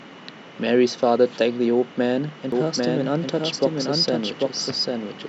Mary's father thanked the old man and passed him an untouched box sandwiches